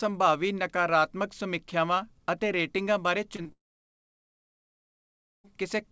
ਸੰਭਾਵੀ ਨਕਾਰਾਤਮਕ ਸਮੀਖਿਆਵਾਂ ਅਤੇ ਰੇਟਿੰਗਾਂ ਬਾਰੇ ਚਿੰਤਤ ਕਿਸੇ